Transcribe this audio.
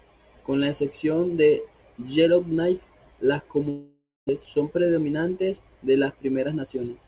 Con la excepción de Yellowknife, las comunidades son predominantemente de las Primeras Naciones.